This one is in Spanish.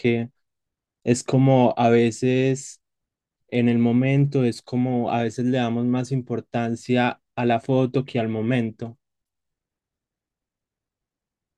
es como a veces en el momento, es como a veces le damos más importancia a la foto que al momento.